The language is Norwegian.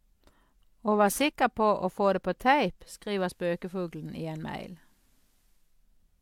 Og vær sikker på å få det på tape, skriver spøkefuglen i en mail.